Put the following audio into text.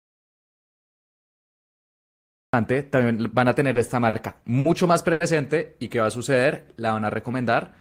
constante, también van a tener esta marca mucho más presente y ¿qué va a suceder? La van a recomendar